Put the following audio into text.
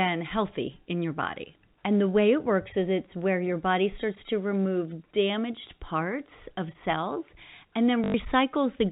than healthy in your body. And the way it works is it's where your body starts to remove damaged parts of cells and then recycles the